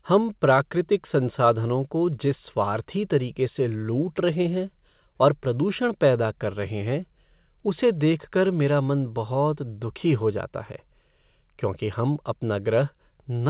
हम प्राकृतिक संसाधनों को जिस स्वार्थी तरीके से लूट रहे हैं और प्रदूषण पैदा कर रहे हैं उसे देख कर मेरा मन बहुत दुखी हो जाता है क्योंकि हम अपना ग्रह